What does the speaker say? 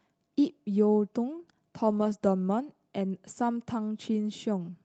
Ip Yiu Tung Thomas Dunman and Sam Tan Chin Siong